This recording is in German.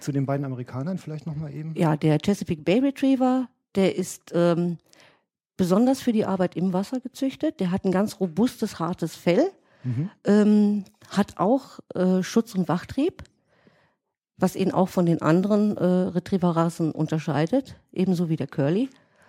Zu den beiden Amerikanern vielleicht nochmal eben. Ja, der Chesapeake Bay Retriever, der ist ähm, besonders für die Arbeit im Wasser gezüchtet. Der hat ein ganz robustes, hartes Fell, mhm. ähm, hat auch äh, Schutz- und Wachtrieb, was ihn auch von den anderen äh, Retrieverrassen unterscheidet, ebenso wie der Curly.